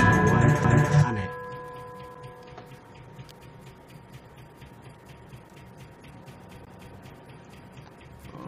Mr. 100.